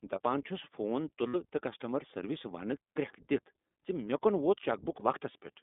دپان چھُس فون تُلہ تہ کسٹمر سٔروسس ونہٕ کریکھ دِتھ زِ مےٚ کونہ ووت چیک بُک وقتس پیٹھ۔